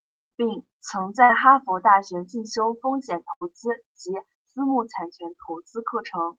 并曾在哈佛大学进修风险投资及私募产权投资课程